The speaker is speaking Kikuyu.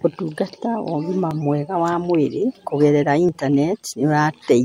Ũtungata wa ũgima mwega wa mwĩrĩ kũgerera Intaneti nĩ ũrateithia